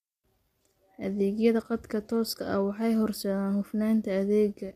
Adeegyada khadka tooska ah waxay horseedaan hufnaanta adeegga.